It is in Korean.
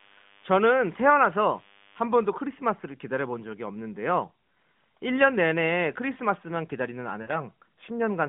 저는 태어나서 한 번도 크리스마스를 기다려본 적이 없는데요. 1년 내내 크리스마스만 기다리는 아내랑 10년간